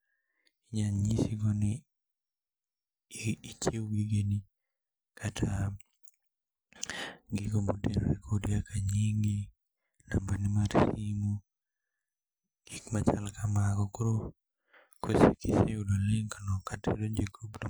minyanyisigo kaka ichiwo gigeni kata gigo mabiro kode kaka nyingi, nambani mar simu, gikmachal kamago koro kosetiekoyudo link no kata idonje group no